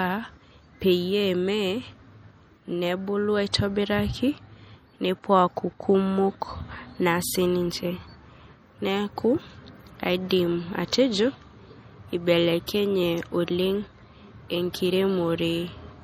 peyie meye nebulu aitobiraki nepuo aaku kumok naa sininche. Neaku kaidim atejo eibelekenye oleng' enkiremore